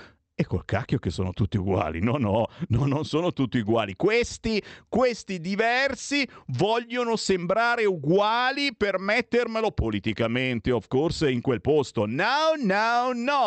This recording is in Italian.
E col cacchio che sono tutti uguali. No, no, no, non sono tutti uguali. Questi, questi diversi vogliono sembrare uguali per mettermelo politicamente, of course, in quel posto. No, no, no.